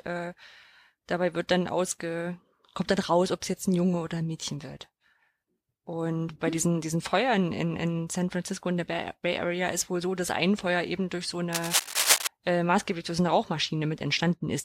äh, dabei wird dann ausge, kommt dann raus, ob es jetzt ein Junge oder ein Mädchen wird. Und bei hm. diesen, diesen Feuern in, in San Francisco in der Bay Area ist wohl so, dass ein Feuer eben durch so eine äh, maßgeblich durch so eine Rauchmaschine mit entstanden ist,